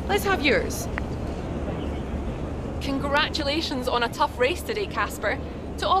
let's have yours. Congratulations on a tough race today, Casper. To all